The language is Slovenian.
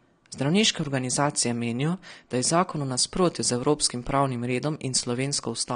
Zdravniške organizacije menijo, da je zakon v nasprotju z evropskim pravnim redom in s slovensko